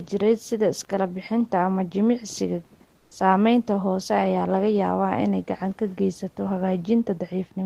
jireed, sida iskala-bixinta ama jimicsiga saameynta hoose, ayaa laga yaabaa inay gacan ka geysato hagaajinta daciifnimada.